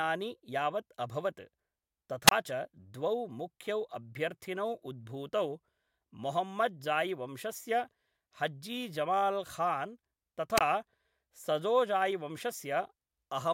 यावत् अभवत्, तथा च द्वौ मुख्यौ अभ्यर्थिनौ उद्भूतौ मोहम्मदजा़यिवंशस्य हज्जी जमाल् खान्, तथा सदोज़ायिवंशस्य